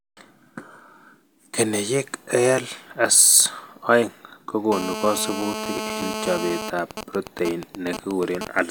Keneyeek ALS2 kokoonu kasubutik en chobetab protein ne kikuren